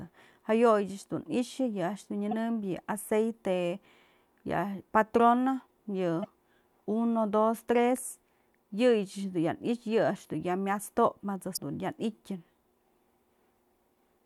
jayoya ëch dun i'ixë yë a'ax dun nyënëmbyë aceite yë patrona, yë uno dos tres, yëyë ëch dun ya i'ixë, yë a'ax dun ya myas topyë ma ëjt's dun ya nytyën.